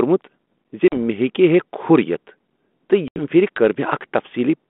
کوٚرمت ز مےٚ ہیکہ ہے کھُر یِتھ تہ ییٚمہ پھرِ کٔر مےٚ اکھ تفصیلی